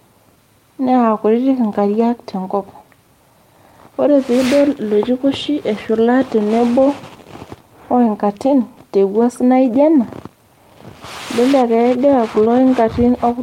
naa kutiti nkariak tenkop ore peidol eloitikoshi eshula oinkatin tewuas naijio ena kegira kulo oitikoshi okulo